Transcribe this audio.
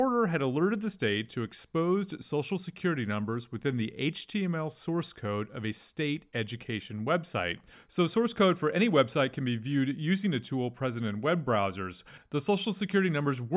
reporter had alerted the state to exposed social security numbers within the HTML source code of a state education website. So, source code for any website can be viewed using a tool present in web browsers. The social security numbers